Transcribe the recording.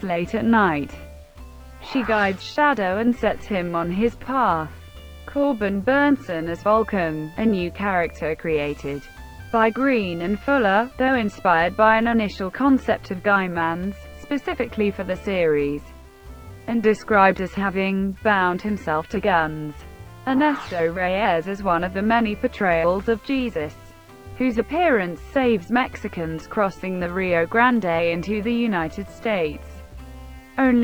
late at night. She guides Shadow and sets him on his path. Corbin Bernsen as Vulcan, a new character created by Green and Fuller, though inspired by an initial concept of Gaiman's, specifically for the series and described as having bound himself to guns. Ernesto Reyes is one of the many portrayals of Jesus, whose appearance saves Mexicans crossing the Rio Grande into the United States, only